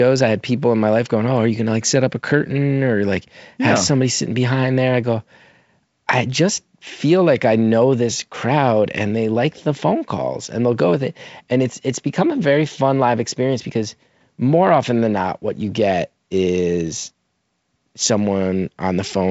shows, I had people in my life going, Oh, are you gonna like set up a curtain or like yeah. have somebody sitting behind there? I go, I just feel like I know this crowd and they like the phone calls and they'll go with it. And it's it's become a very fun live experience because more often than not, what you get is someone on the phone